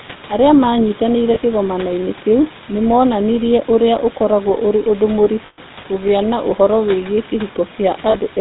Arĩa maanyitanĩire kĩgomano-inĩ kĩu nĩ moonanirie ũrĩa ũkoragwo ũrĩ ũndũ mũritũ kũgĩa na ũhoro wĩgiĩ kĩhiko kĩa andũ